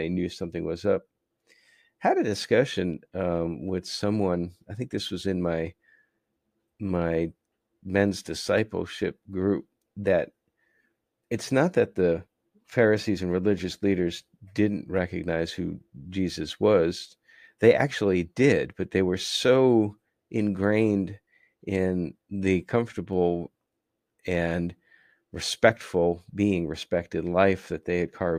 They knew something was up. Had a discussion um, with someone, I think this was in my my men's discipleship group, that it's not that the Pharisees and religious leaders didn't recognize who Jesus was they actually did, but they were so ingrained in the comfortable and respectful, being respected life that they had carved